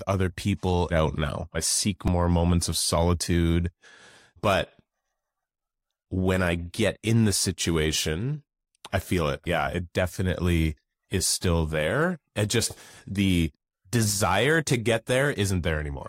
other people out now. I seek more moments of solitude. But when I get in the situation, I feel it. Yeah, it definitely is still there. It just, the desire to get there isn't there anymore.